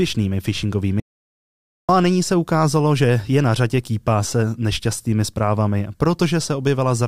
úspěšnými phishingovými No a nyní se ukázalo, že je na řadě kýpá se nešťastnými zprávami, protože se objevila